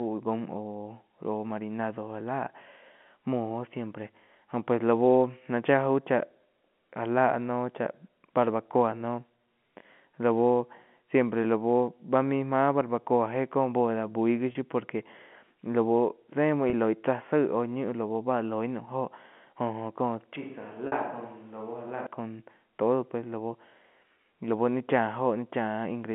fu jaum oh-oh marinado já láh múo oh. Siempre jó pues la bu áh chá jaú cháh já lá áh noh cháh barbacoa no lau siempre lau bá máig máh barbacoa jéh có boda buí gi shiu por que lau zéh muo íh loig tsáh sáig óh ñiu láu báh loi naum óho jo-jo có chí tsá já lah laí já lah con todo pues lau ni chá óho ni chá